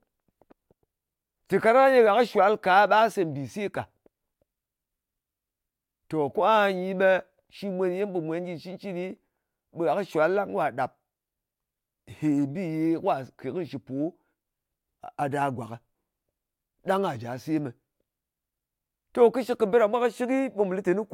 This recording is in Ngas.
Tè kaɗang yè gha kɨ shuwal ka, ɓa se mbìse ka. To ko ahanyi, ɓe shìt ɗo ye mu pò mwenɨ gyi cɨn cɨni, ɓe gha kɨ shuwal ɗang ka ɗàp nhè bì yē kwà kè kɨnɨ shɨ po a da gwàkɨ, ɗang kà jà semɨ. To, kɨshɨk kɨ bɨɗa mwa kɨshɨkɨ, ɓe mù lɨ teni kò